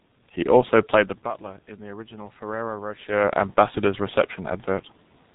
He also played the butler in the original Ferrero Rocher Ambassador's reception advert.